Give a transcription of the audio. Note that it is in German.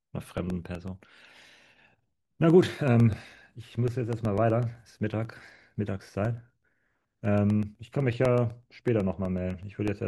einer fremden Person. Na gut, ähm, ich muss jetzt erstmal weiter. Es ist Mittag, Mittagszeit. Ähm, ich kann mich ja später nochmal melden. Ich würde jetzt